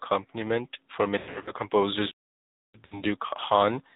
accompaniment for Minerva composers Bindu Khan